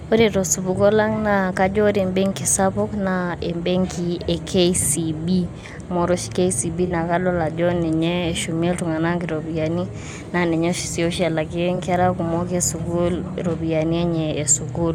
Ore tosupuko langa kajo ore ebenki sapuk naa kajo ebenki e Kenyaa central Bank, amu ore oshi Kenya central Bank naa ninye oshi eshumie iltung'anak iropiyiani naa ninye sii oshi elakie inkera kumok esukuul iropiyiani enye esukuul.